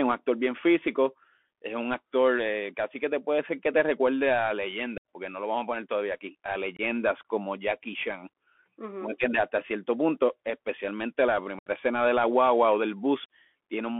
un actor bien físico, es un actor eh, casi que te puede ser que te recuerde a leyendas, porque no lo vamos a poner todavía aquí, a leyendas como Jackie Chan. entiendes? Hasta cierto punto, especialmente la primera escena de la guagua o del bus, tiene un